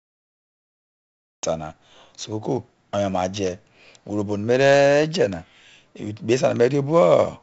ta na isoko oye ma re je urhobo no me reje na ikpe esa no me vvia obo